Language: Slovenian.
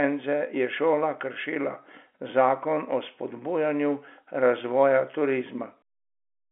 učence je šola kršila zakon o spodbujanju razvoja turizma.